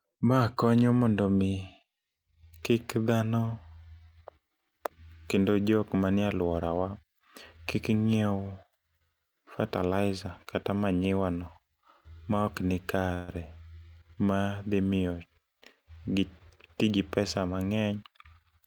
Ma konyo mondo mi kik dhano kendo jok manie aluorawa kik ng'iew fertilizer kata manyiwa no ma ok nikare ma dhi miyo gi tigi pesa mang'eny